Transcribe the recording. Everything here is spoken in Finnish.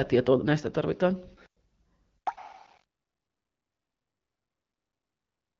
tietoa näistä tarvitaan. bakteereita,